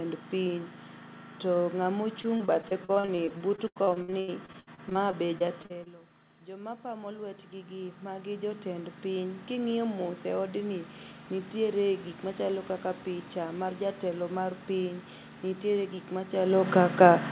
piny to ng'amochung' bathe koni but komni ma be jatelo. Jomapamo lwetgigi magi jotend piny. King'iyo mos e odni nitiere gikmachalo kaka picha mar jatelo mar piny. Nitiere gik machalo kaka